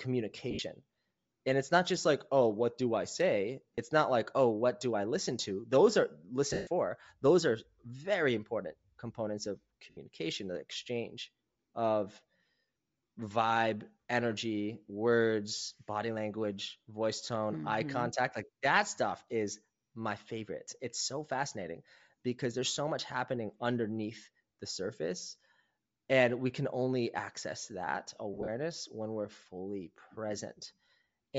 communication and it's not just like oh what do i say it's not like oh what do i listen to those are listen for those are very important components of communication the exchange of vibe energy, words, body language, voice tone, mm-hmm. eye contact. Like that stuff is my favorite. It's so fascinating because there's so much happening underneath the surface. And we can only access that awareness when we're fully present.